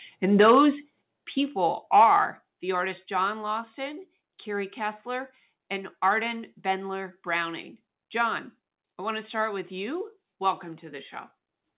And those people are the artist Jon Laustsen, Karey Kessler, and Arden Bendler Browning. Jon, I want to start with you. Welcome to the show.